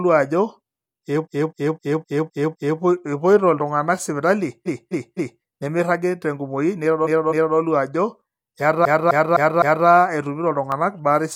ajo epoito iltung'anak sipitali nemeiragi tenkumoi neitodolu ajo etaa etumito iltung'anak baata